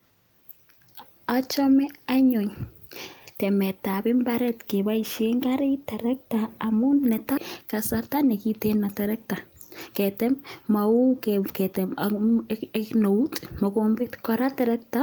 Achame anyuun temetab imbaaret kepoishen kariit trakta amun ne tai, kasarta ne kitiin trakta ketem mau ketem ak eut mogombet. Kora, trekta